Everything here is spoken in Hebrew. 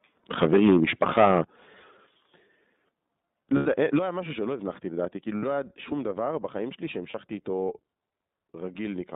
החברים, משפחה. לא יודע, אה, לא היה משהו שלא הזנחתי לדעתי, כאילו לא היה שום דבר בחיים שלי שהמשכתי איתו רגיל נקרא